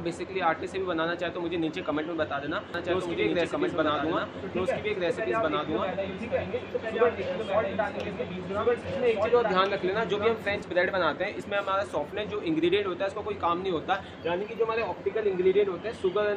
basically आटे से भी बनाना चाहें तो मुझे नीचे कमेंट में बता देना मैं उसकी भी एक रेसिपीज बना दूंगा तो ठीक है सबसे पहले आप एक किलो मैदा यूज़ करेंगे शुगर सॉल्ट डालेंगे इसमें बीस ग्राम इसमें एक चीज़ और ध्यान रख लेना जो भी हम फ्रेंच ब्रेड बनाते हैं इसमें हमारा सॉफ्टनेस जो इंग्रीडियंट होता है इसका कोई काम नहीं होता यानी कि जो हमारे ऑप्टिकल इंग्रीडियंट होते हैं शुगर एंड